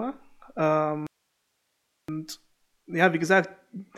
ähm, und ja, wie gesagt,